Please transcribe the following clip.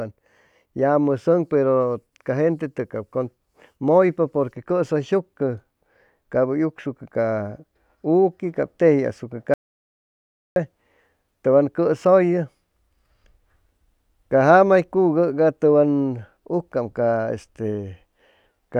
yamʉ sʉn pero ca jentetʉk cap mʉypa poque cap cʉshʉysucpa cap hʉy ucsucpa ca uqui cap tejiasucʉ ca tʉwan cʉsʉyʉ ca jama hʉy cugʉga tʉwan ucam ca ca